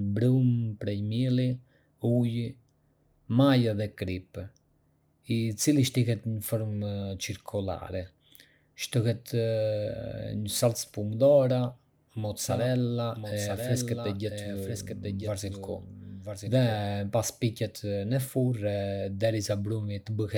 brumë prej mielli, uji, maja dhe kripë, i cili shtrihet në një formë circolare. Shtohet një salcë pumdora, mozzarella e freskët dhe gjethe varziliku, dhe më pas piqet në furrë derisa brumi të